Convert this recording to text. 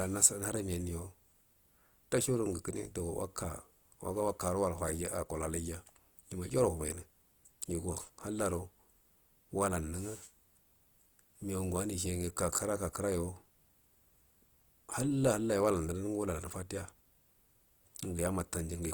naramiyanyo nda shoda aga kure dau waka waga wakarə wal wai akulalaiya ima jauro wamainu yugo hallaro walannu nga migau ngu wanu isheniga ka kara ka bəra yo hallayo waladan nga waladan fatiya ngu namatuan ju ngu